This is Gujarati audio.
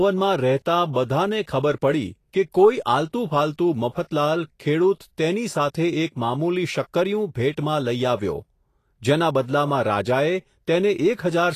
રહેતા, બધાને ખબર પડી, કે કોઈ આલતુ ફાલતુ મફતલાલ, ખેડૂત તેની સાથે એક મામૂલી શક્કરિયું, ભેટમાં લઈ આવ્યો, જેના બદલામાં રાજાએ, તેને એક હજાર